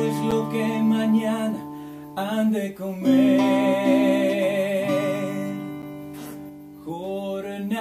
es lo que mañana han de comer.